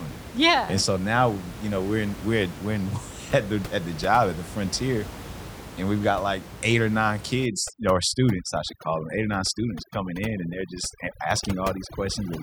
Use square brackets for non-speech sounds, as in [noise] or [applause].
Yeah. And so now, you know, we're in we're we're in, [laughs] at the at the job at the frontier, and we've got like eight or nine kids or students, I should call them, eight or nine students coming in, and they're just asking all these questions.